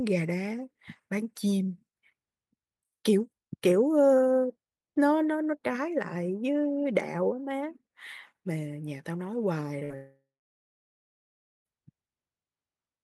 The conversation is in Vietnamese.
gà đá bán chim kiểu kiểu ờ, nó nó nó trái lại với đạo á má mà nhà tao nói hoài rồi